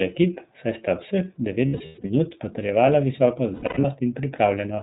ekip, saj sta vseh devetdeset minut potrjevala visoko zbranost in pripravljenost.